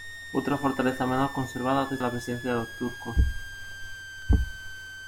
Otra fortaleza mejor conservada la presencia de los turcos.